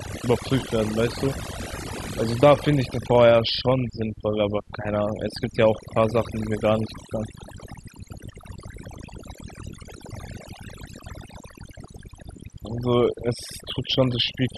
überprüft werden, weißt du? Also da finde ich den VAR schon sinnvoll, aber keine Ahnung. Es gibt ja auch ein paar Sachen, die mir gar nicht gefallen. Also es tut schon das Spiel